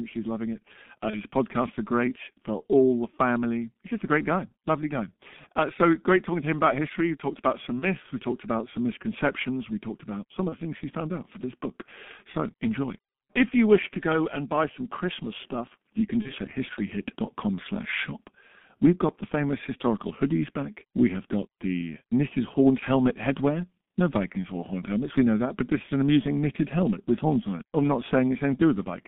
She's loving it. Uh, his podcasts are great for all the family. He's just a great guy, lovely guy. Uh, so great talking to him about history. We talked about some myths. We talked about some misconceptions. We talked about some of the things he's found out for this book. So enjoy. If you wish to go and buy some Christmas stuff, you can do so at historyhit.com slash shop. We've got the famous historical hoodies back. We have got the knitted horned helmet headwear. No Vikings wore horned helmets, we know that, but this is an amusing knitted helmet with horns on it. I'm not saying it's anything to do with the Vikings.